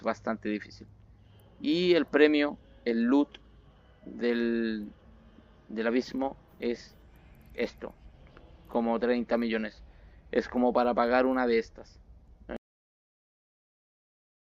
bastante difícil. Y el premio, el loot del, del abismo es esto. Como 30 millones. Es como para pagar una de estas. Eh,